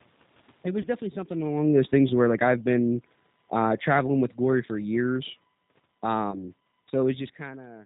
it was definitely something along those things where like I've been uh, traveling with Gory for years, um, so it was just kind of